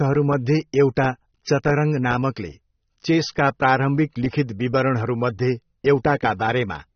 ग्रन्थहरूमध्ये एउटा, चतरङ्ग नामकले, चेसका प्रारम्भिक लिखित विवरणहरूमध्ये एउटाका बारेमा